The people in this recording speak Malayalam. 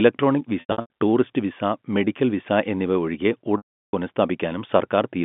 electronic visa, tourist visa, medical visa എന്നിവ ഒഴികെ പുനസ്ഥാപിക്കാനും സർക്കാർ